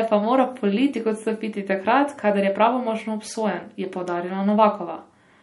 pa mora politik odstopiti takrat, kadar je pravnomočno obsojen, je poudarila Novakova.